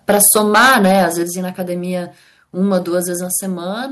para somar, né? Às vezes ir na academia uma, duas vezes na semana